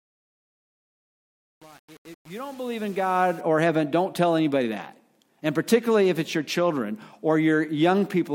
Lie. If you don't believe in God or heaven, don't tell anybody that and particularly if it's your children or your young people